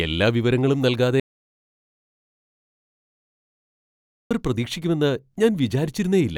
എല്ലാ വിവരങ്ങളും നൽകാതെ അവർ പ്രതീക്ഷിക്കുമെന്ന് ഞാൻ വിചാരിച്ചിരുന്നേയില്ല.